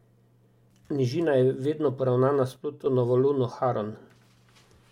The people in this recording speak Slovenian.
Nižina je vedno poravnana s Plutonovo Luno Haron.